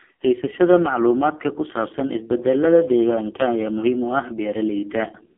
Haysashada macluumaadka ku saabsan isbeddelada deegaanka ayaa muhiim u ah beeralayda.